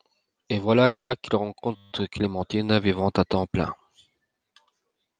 Et voilà qu'il rencontre Clémentine, vivante à temps plein.